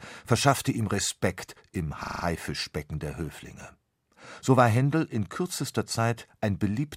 verschaffte ihm Respekt im Haifischbecken der Höflinge. So war Händel in kürzester Zeit ein beliebter